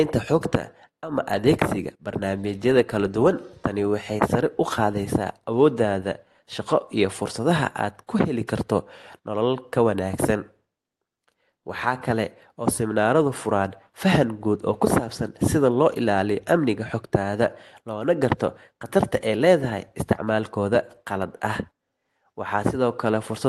xogta, ama adeegsiga barnaamijyada kala duwan. Tani waxay sare u qaadaysaa awooddaada shaqo iyo fursadaha aad ku heli karto nolol ka wanaagsan. Waxaa kale oo siminaarradu furaan fahan guud oo ku saabsan sida loo ilaaliyo amniga xogtaada, loona garto khatarta ay leedahay isticmaalkooda qalad ah. Waxaa sidoo kale fursad